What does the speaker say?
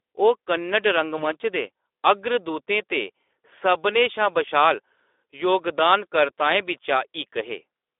ओह्‌‌ कन्नड़ रंगमंच दे अग्रदूतें ते सभनें शा बशाल योगदानकर्ताएं बिच्चा इक हे।